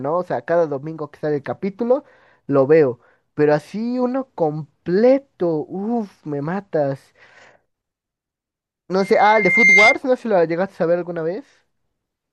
¿no? O sea, cada domingo que sale el capítulo, lo veo. Pero así uno completo, uf, me matas. No sé, ah, el de Food Wars, no sé si lo llegaste a ver alguna vez.